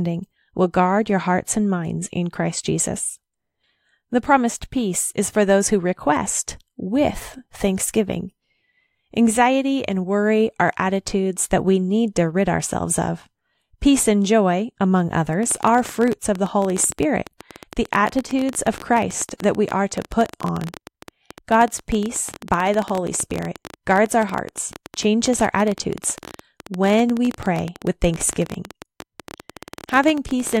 will guard your hearts and minds in Christ Jesus. The promised peace is for those who request with thanksgiving. Anxiety and worry are attitudes that we need to rid ourselves of. Peace and joy, among others, are fruits of the Holy Spirit the attitudes of Christ that we are to put on. God's peace by the Holy Spirit guards our hearts, changes our attitudes when we pray with thanksgiving. Having peace